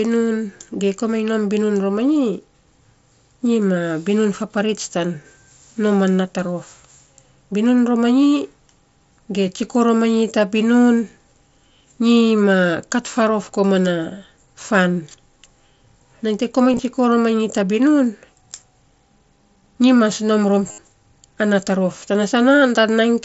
binun ge, komainy nom binun romanyi, nyi ma binun faparits tan nom a nat a rof. Binun romanyi, ge tsiko romanyi ta binun, nyi ma kat farof koman na fan. Nainy te komainy tsiko romanyi ta binun, nyi mas nom rom a nat a rof. Tana sana, tan nai